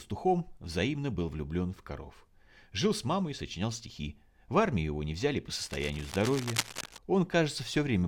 пастухом, взаимно был влюблен в коров. Жил с мамой и сочинял стихи. В армию его не взяли по состоянию здоровья. Он, кажется, все время